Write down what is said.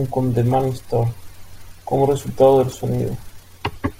con "The Money Store" como resultado del sonido.